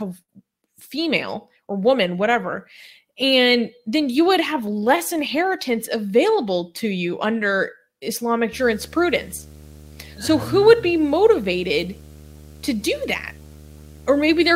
to female or woman, whatever, and then you would have less inheritance available to you under Islamic jurisprudence. So who would be ah. motivated to do that? or maybe they're